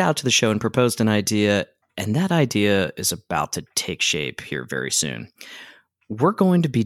out to the show and proposed an idea, and that idea is about to take shape here very soon. We're going to be